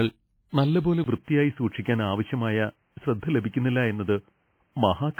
നല്ലപോലെ വൃത്തിയായി സൂക്ഷിക്കാൻ ആവശ്യമായ ശ്രദ്ധ ലഭിക്കുന്നില്ല എന്നത് മഹാകഷ്ടം